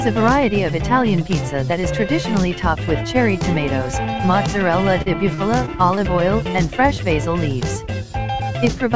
a variety of Italian pizza that is traditionally topped with cherry tomatoes, mozzarella di bufala, olive oil, and fresh basil leaves. It